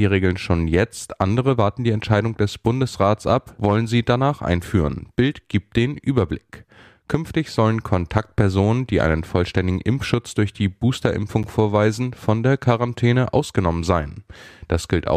die Regeln schon jetzt, andere warten die Entscheidung des Bundesrats ab, wollen sie danach einführen. Bild gibt den Überblick. Künftig sollen Kontaktpersonen, die einen vollständigen Impfschutz durch die Boosterimpfung vorweisen, von der Quarantäne ausgenommen sein. Das gilt auch